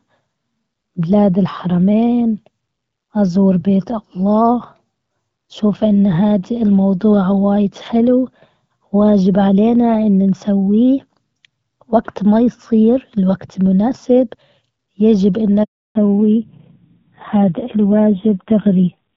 بلاد الحرمين. أزور بيت الله اشوف أن هاد الموضوع وايد حلو. واجب علينا أن نسويه. وقت ما يصير الوقت المناسب يجب أنك تسوي هاد الواجب دوغري.